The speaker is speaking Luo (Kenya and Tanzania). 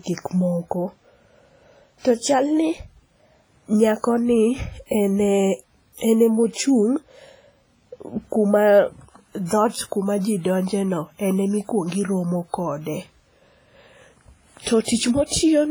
gik moko. To chalni nyakoni en emochung' kuma dhot, kuma ji donjeno, en emikwongo iromo kode. To tich motiyono